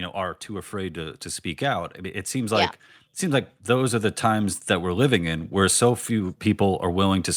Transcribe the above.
know are too afraid to to speak out. I mean, it seems like yeah. it seems like those are the times that we're living in, where so few people are willing to